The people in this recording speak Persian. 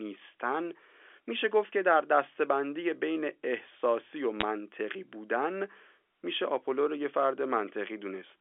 نیستن میشه گفت که در دستبندی بین احساسی و منطقی بودن میشه آپولو رو یه فرد منطقی دونست